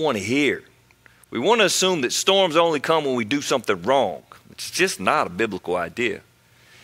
want to hear. We want to assume that storms only come when we do something wrong. It's just not a biblical idea. It